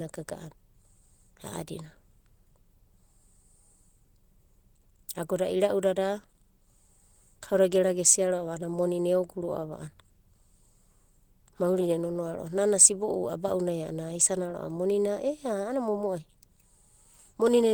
ena gaga'ana, a'adina. Agoda ira'u dada, kauda gera gesiava monina eugu roava maorine nonoa roava sibo'u. Nana aba'unai ana aisana roava ana moni na, ea ana momoai, moni e